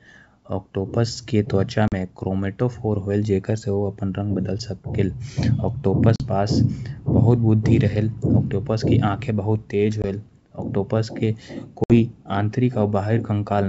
ऑक्टोपस में क्रोमैटफोर पाए जायल। जेकर वजह से ओ रंग बदले में सक्षम होयल। ऑक्टोपस के पास बहुत बुद्धि होयल।